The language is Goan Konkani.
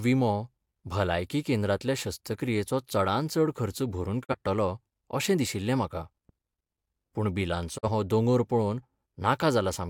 विमो भलायकी केंद्रांतल्या शस्त्रक्रियेचो चडांत चड खर्च भरून काडटलो अशें दिशिल्लें म्हाका. पूण बिलांचो हो दोंगर पळोवन नाका जालां